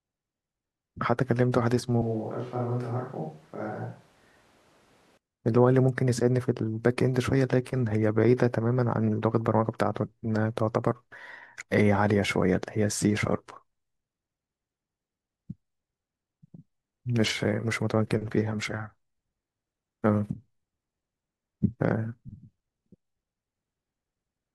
حتى كلمت واحد اسمه الفا لو انت عارفه فاللي هو اللي ممكن يساعدني في الباك اند شويه لكن هي بعيده تماما عن لغه البرمجه بتاعته انها تعتبر اي عاليه شويه اللي هي السي شارب مش مش متمكن فيها مش عارف اه ف-